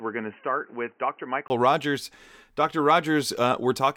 we're going to start with Dr. Michael Rogers, Dr. Rogers, uh, we're talking